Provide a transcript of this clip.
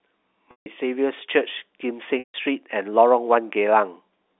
Saviour's Church Kee Seng Street and Lorong One Geylang